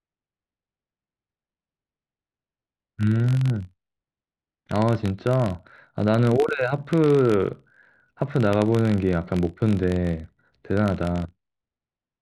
음. 아 진짜? 아 나는 올해 하프 하프 나가보는 게 약간 목표인데 대단하다.